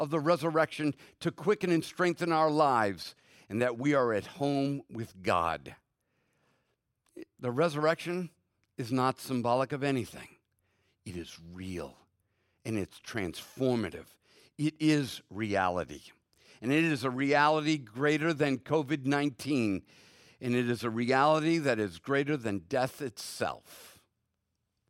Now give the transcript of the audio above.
of the resurrection to quicken and strengthen our lives, and that we are at home with God. The resurrection is not symbolic of anything, it is real and it's transformative. It is reality. And it is a reality greater than COVID 19. And it is a reality that is greater than death itself.